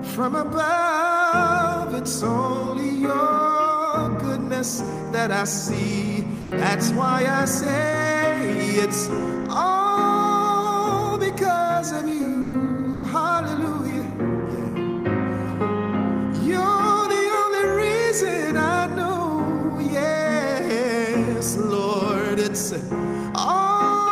from above, it's only your goodness that I see. That's why I say it's all. dance